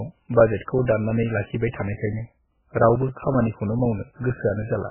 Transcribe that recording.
बाजेटखौ दान्नानै लाखिबाय थानायखायनो रावबो खामानिखौनो मावनो गोसोआनो जाला।